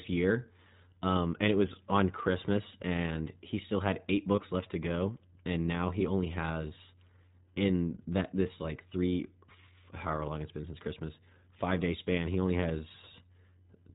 year. Um, and it was on Christmas, and he still had eight books left to go. And now he only has in that this like three, f- however long it's been since Christmas, five day span. He only has